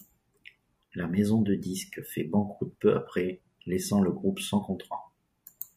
La maison de disques fait banqueroute peu après, laissant le groupe sans contrat.